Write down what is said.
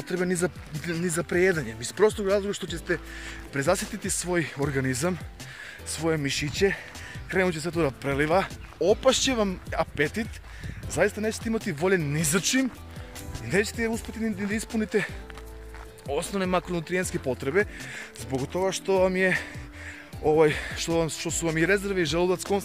potrebe ni za, ni za prejedanje. Iz prostog razloga što ćete prezasjetiti svoj organizam, svoje mišiće, krenut će sve to da preliva, opašće vam apetit заиста не сте имати воле ни за чим не сте успети ни да испуните основни макронутриентски потреби, због тоа што вам е овој што што су вам и резерви и желудац